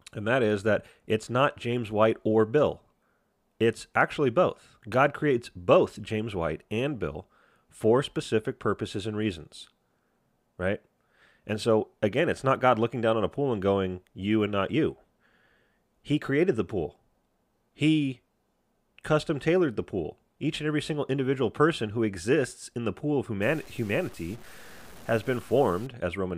and that is that it's not James White or Bill. It's actually both. God creates both James White and Bill for specific purposes and reasons. Right? And so, again, it's not God looking down on a pool and going, you and not you. He created the pool, He custom tailored the pool. Each and every single individual person who exists in the pool of humanity has been formed, as Roman